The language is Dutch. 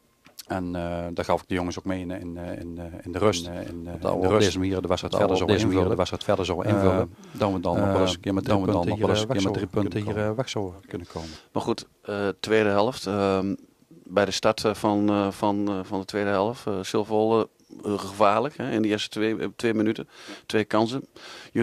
En daar gaf ik de jongens ook mee in, in, in, in de rust. Dat we op deze manier de wedstrijd verder zouden invullen. Uh, dan we dan nog wel eens een keer met drie punten hier weg zouden kunnen komen. Maar goed, eh, tweede helft. Ehm, bij de start eh, van, eh, van, van de tweede helft, uh, gevaarlijk. Hè? In de eerste twee, twee minuten, twee kansen.